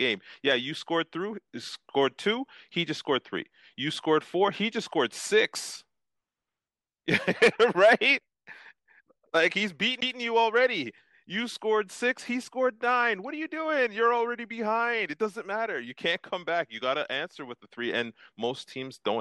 game. Yeah, you scored through, scored two, he just scored three. You scored four, he just scored six. Right? Like he's beaten you already. You scored six, he scored nine. What are you doing? You're already behind. It doesn't matter. You can't come back. You got to answer with the three, and most teams don't